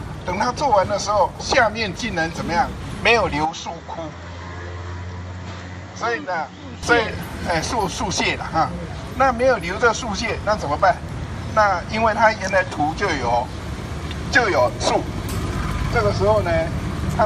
等他做完的时候，下面竟然怎么样？没有留树窟，所以呢，所以哎，树树谢了哈。那没有留这树谢，那怎么办？那因为它原来图就有就有树，这个时候呢？他